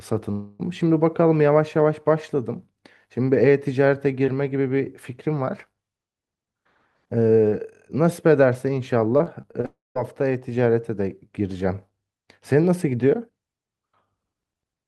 satın aldım. Şimdi bakalım yavaş yavaş başladım. Şimdi bir e-ticarete girme gibi bir fikrim var. Ee, nasip ederse inşallah hafta e-ticarete de gireceğim. Senin nasıl gidiyor?